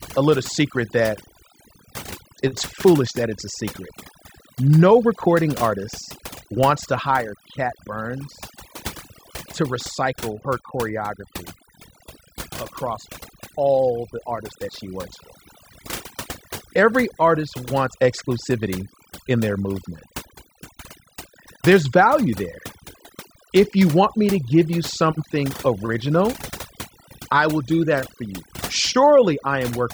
a little secret that it's foolish that it's a secret. No recording artist wants to hire Kat Burns to recycle her choreography across all the artists that she works with. Every artist wants exclusivity in their movement. There's value there. If you want me to give you something original, I will do that for you. Surely I am work